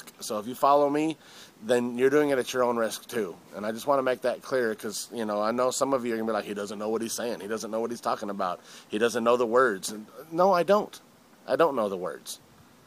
So if you follow me, then you're doing it at your own risk too. And I just want to make that clear because, you know, I know some of you are going to be like, he doesn't know what he's saying. He doesn't know what he's talking about. He doesn't know the words. And, uh, no, I don't. I don't know the words.